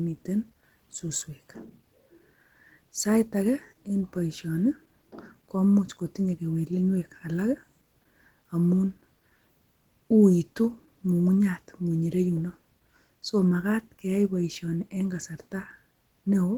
olekamiten suswek, sait ake en boisioni, komuch kotinye kewelinwek alak amun uuitu ngungunyat ngunyireyuno, so makat keyai boisioni en kasarta ne oo,